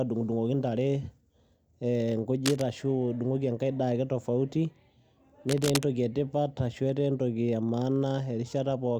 them or any different food has become something of importance maana anytime people are